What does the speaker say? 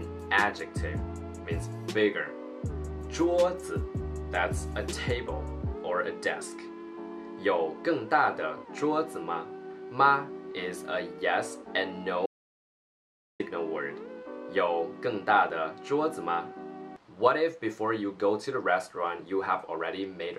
adjective, means bigger. 桌子, that's a table or a desk. Ma is a yes and no signal word. 有更大的桌子吗? What if before you go to the restaurant, you have already made